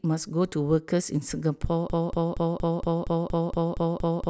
must go to workers in Singapore